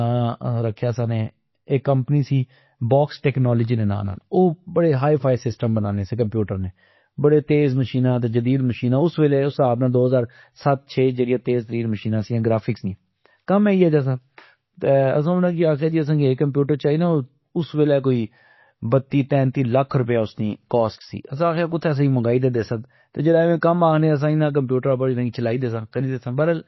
نا رکھیا سا نے اک کمپنی سی بوکس ٹیکنالوجی نے نام نال او بڑے ہائے فائے سسٹم بنانے سے کمپیوٹر نے ،بڑے تیز مشینا تہ تہ جدید مشینا اس خساب نال جیڑے دو ہزار ست چھ جیڑیا تیز مشینا سیا گرافکس نیا ،کم اییہ جا سا تہ اسا انا کی آکھیا جی اسا کی اے کمپیوٹر چائی نا ،اس ویلہ کوئی بتی تینتی لکھ رپیا اسنی کاسٹ سی ۔اسا آکھیا کتھہ اسا کی منگائی تہ دیسن ،تہ جیڑا اے کم آکھنے اسا انا کمپیوٹرا اپر انا کی چلائی دیسا کری دیسا